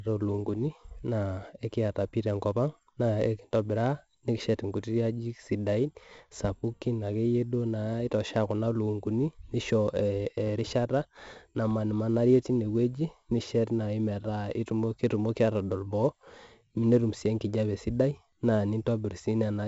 olukunkuni, naa ekiata pi tenkop ang, naa ekintobiraa nikishet inkuti ajijik sidain, sapukin akeyie duo naitoshea kuna lukunkuni, nisho erishata namanarie tinewueji, nishet nai metaa ketumoki atodol boo, netum si enkijape sidai, naa nintobir si nena